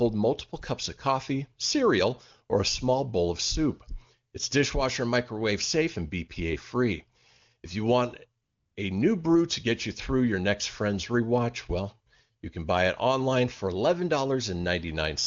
hold multiple cups of coffee, cereal, or a small bowl of soup. It's dishwasher and microwave safe and BPA free. If you want a new brew to get you through your next Friends rewatch, well, you can buy it online for $11.99.